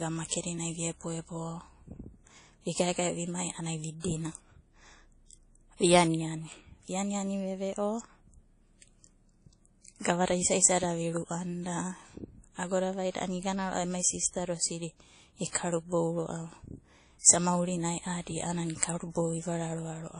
makedinai vi eboebo vigaegae vimai a'anai vi dina, vianiani veve'o gavada isa isadada viruanda. Agoda vaida a'anai iao em sista da osidi ikarubou ro'ava. Maurina ae'adi a'anana ikarubou ivararo ro'ava.